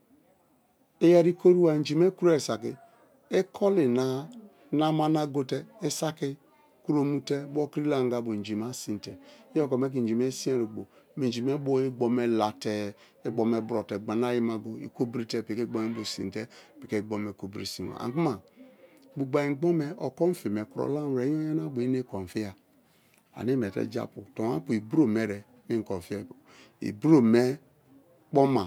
iyeri koruwa inji me kroi saki ikoli na nama na go te i̱ saki kromute bo̱ kirila anga bo inji ma si̱n te iyokome ke inji me sin ogbo minji bo igbome la̱te̱ igbome brote gbana ayima i kobirite piki igbo me bio sin te piki igbome kobiri sinba ani kuma bu gbain igbome o kon fi me kuro lama were iyonyana-abo i nate kon fiya ane miete japu fonwapu ibro me e̱re̱ ane i kon fi̱ori̱ ibro me ere kpo ma.